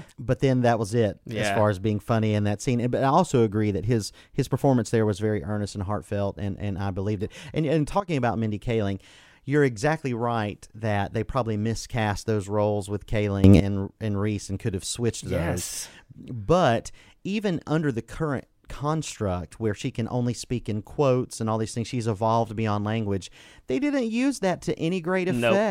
But then that was it yeah. as far as being funny in that scene. But I also agree that his his performance there was very earnest and heartfelt, and and I believed it. And and talking about Mindy Kaling you're exactly right that they probably miscast those roles with Kaling and and Reese and could have switched those. Yes. But even under the current construct where she can only speak in quotes and all these things. She's evolved beyond language. They didn't use that to any great effect.